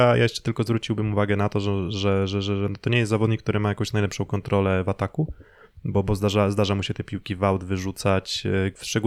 ja jeszcze tylko zwróciłbym uwagę na to, że, że, że, że to nie jest zawodnik, który ma jakąś najlepszą kontrolę w ataku, bo, bo zdarza, zdarza mu się te piłki wałd wyrzucać, e, w